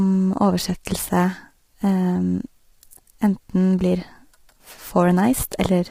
oversettelse enten blir f foreignized eller